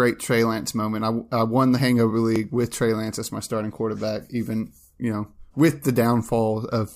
great Trey Lance moment. I, I won the Hangover League with Trey Lance as my starting quarterback, even you know with the downfall of